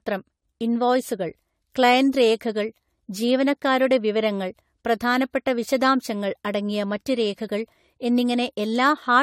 (ഇൻവോയ്‌സുകൾ), client രേഖകൾ, ജീവനക്കാരുടെ വിവരങ്ങൾ, പ്രധാനപ്പെട്ട വിശദാംശങ്ങൾ അടങ്ങിയ മറ്റ് രേഖകൾ എന്നിങ്ങനെ എല്ലാ ഹാർഡ്